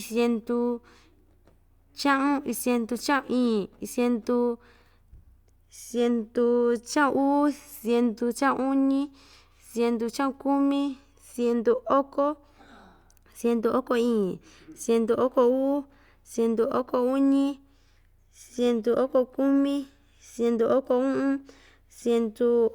cientu chaꞌun, in cientu chaꞌun iin, iin cientu cientu chaꞌun uu, cientu chaꞌun uñi, cientu chaꞌun kumi, cientu oko, cientu oko iin, cientu oko uu, cientu oko uñi, cientu oko kumi, cientu oko uꞌun, cientu